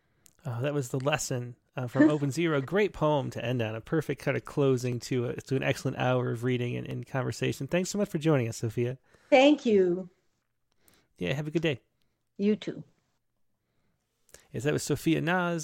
Oh, that was the lesson uh, from Open Zero. Great poem to end on, a perfect kind of closing to a, to an excellent hour of reading and, and conversation. Thanks so much for joining us, Sophia. Thank you. Yeah, have a good day. You too. Yes, that was Sophia Naz